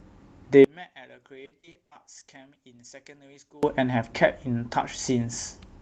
they met at a creative arts camp in Secondary School and have kept in touch since